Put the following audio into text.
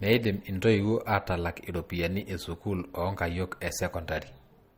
Meidim intoiwuo aatalak iropiyiani e sukuul oo nkayiok e sekondari.